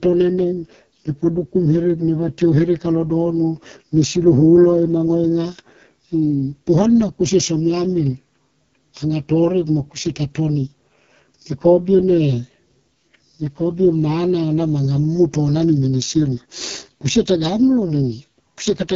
to neneng ne poduk herek ne vatiou herek alo dono ne sil lo holo e mangoi nga. Puana kusie samla mil mo kusie ta toni ne ko ble ne mana na ma anga mu to na ni mene sier. Kusle kata